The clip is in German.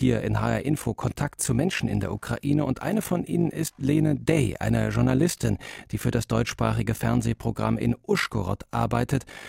hier in HR Info Kontakt zu Menschen in der Ukraine und eine von ihnen ist Lene Day, eine Journalistin, die für das deutschsprachige Fernsehprogramm in Uschgorod arbeitet.